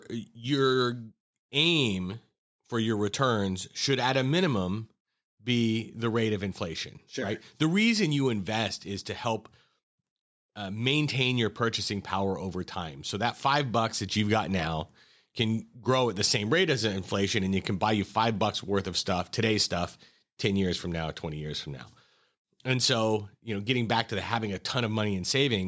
you're aim for your returns should at a minimum be the rate of inflation. Sure. Right? The reason you invest is to help uh, maintain your purchasing power over time. So that five bucks that you've got now can grow at the same rate as inflation, and you can buy you five bucks worth of stuff today's stuff ten years from now, twenty years from now. And so, you know, getting back to the having a ton of money in savings